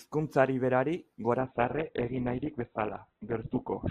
Hizkuntzari berari gorazarre egin nahirik bezala, gertuko,